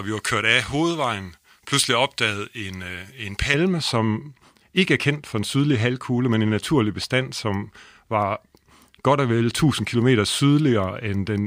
vi var kørt af hovedvejen, pludselig opdaget en, øh, en palme, som ikke er kendt for en sydlig halvkugle, men en naturlig bestand, som var godt og vel 1000 km sydligere end den